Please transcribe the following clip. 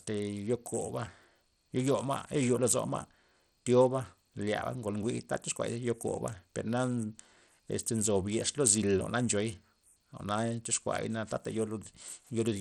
este yo koba ye yo ma' ye yo lozoma', thioba lyaba ngolo nguya' ta tyoxkuay yo koba' perna este nzob yex lo nzil jwa'na ncho'i jwa'na tyoxkuay na tatey yo lud yo lun